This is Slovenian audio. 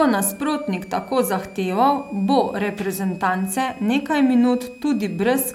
bo nasprotnik tako zahteval, bo reprezentance nekaj minut tudi brez